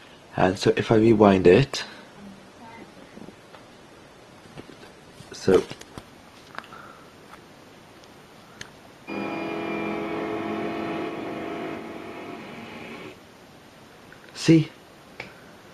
And so if I rewind it, So See?